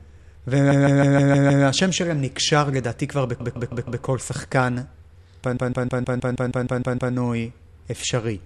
והשם שלהם נקשר לדעתי כבר בכל שחקן פנוי אפשרי.